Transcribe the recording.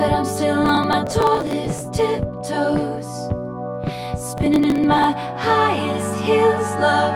spinning in my highest heels, love